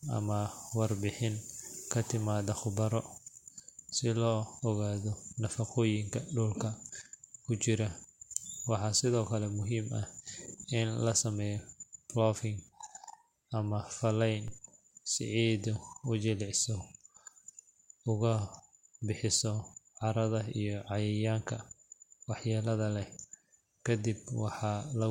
ama warbixin ka timaadda khubaro, si loo ogaado nafaqooyinka dhulka ku jira. Waxaa sidoo kale muhiim ah in la sameeyo ploughing ama falayn si ciiddu u jilciso ugana baxaan caarada iyo cayayaanka waxyeellada leh. Kadib, waxaa